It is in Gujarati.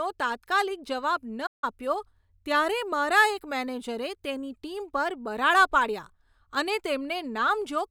તાત્કાલિક જવાબ ન આપ્યો ત્યારે મારા એક મેનેજરે તેની ટીમ પર બરાડા પાડ્યા અને તેમને નામજોગ